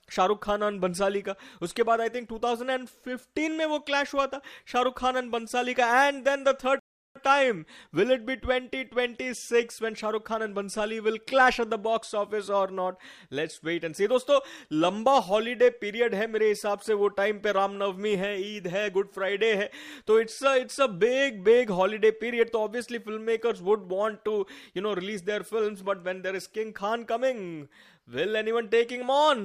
शाहरुख खान और बंसाली का उसके बाद आई थिंक 2015 में वो क्लैश हुआ था शाहरुख खान एंड बंसाली का and then the third time? Will it be 2026 when Shahrukh Khan and Bansali will clash at the box office or not? Let's wait and see. दोस्तों लंबा हॉलीडे पीरियड है मेरे हिसाब से वो टाइम पे रामनवमी है ईद है गुड फ्राइडे है तो it's a it's a big big holiday period तो obviously film makers would want to you know release their films but when there is king Khan coming will anyone take him on